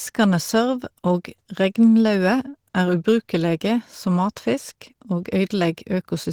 fiskane sørv og regnlaue er ubrukelege som matfisk og øydelegg